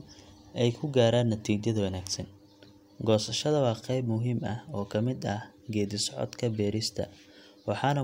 ay ku gaadhaan natiijada wanaagsan. Goosashada waa qayb muhiim ah oo ka mid ah geeddi-socodka beerista, waxaana